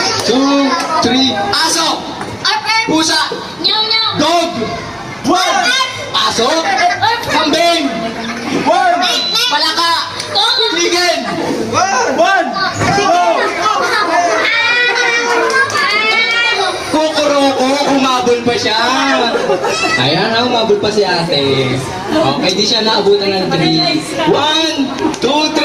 two, three, aso! Pusa! Nyaw, nyaw. Dog! One! Aso! Kambing! Worm! Palaka! Chicken! Umabol pa siya. Ayan, ah, oh, umabol pa si ate. Okay, di siya naabutan ng 3. 1, 2, 3,